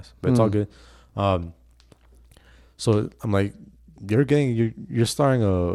ass. But mm-hmm. it's all mm-hmm. good. Um, so I'm like, you're getting you're you're starting a,